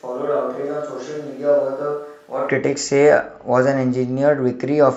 followed outrage on Social media over what critics say was the engineered victory of